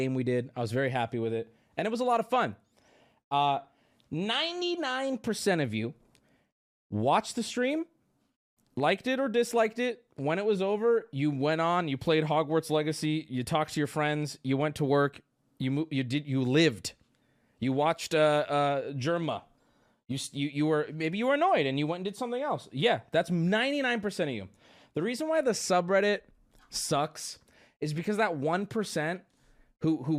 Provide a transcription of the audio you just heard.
game we did. I was very happy with it, and it was a lot of fun. Uh, 99% of you watched the stream, liked it or disliked it. When it was over, you went on, you played Hogwarts Legacy, you talked to your friends, you went to work, you you did you lived. You watched uh, uh, Jerma you, you, you were maybe you were annoyed and you went and did something else. Yeah, that's 99% of you. The reason why the subreddit sucks is because that 1% who who